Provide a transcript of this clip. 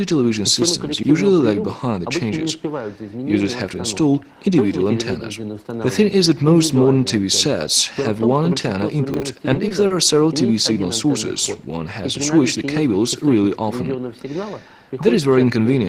television systems usually lag behind the changes. Users have to install individual antennas. The thing is that most modern TV sets have one antenna input, and if there are several TV signal sources, one has to switch the cables really often. That is very inconvenient